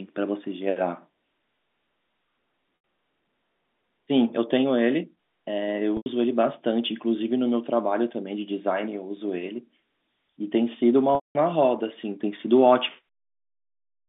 para você gerar. Sim, eu tenho ele, é, eu uso ele bastante, inclusive no meu trabalho também de design, eu uso ele. E tem sido uma na roda, assim, tem sido ótimo